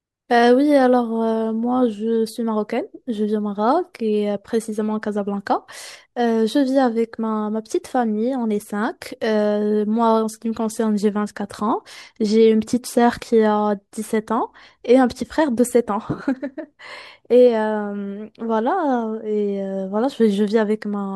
Euh, oui, alors euh, moi je suis marocaine, je vis au Maroc et euh, précisément à Casablanca. Euh, je vis avec ma, ma petite famille, on est cinq. Euh, moi en ce qui me concerne, j'ai 24 ans, j'ai une petite sœur qui a 17 ans et un petit frère de 7 ans. Et euh, voilà, et euh, voilà, je, je vis avec